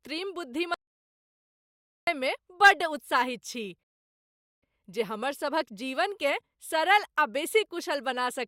कृत्रिम बुद्धिमत्ताक विषयमे बड्ड उत्साहित छी जे हमर सभक जीवनकेँ सरल आ बेसी कुशल बना